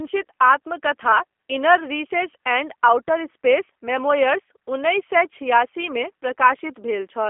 आत्मकथा, inner recess and outer space, memoirs, उन्नैस सए छियासी मे प्रकाशित भेल छल।